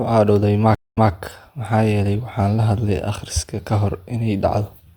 u cadhooday Mark maxaa yeelay waxaan la hadlay akhriska ka hor in ay dhacdo."